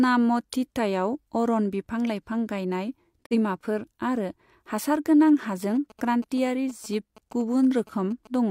पथानामथिट्टायाव अरन, बिफां लायफां गायनाय, दैमाफोर आरो हासार गोनां हाजों क्रान्तियारि जिब गुबुन रोखोम दङ।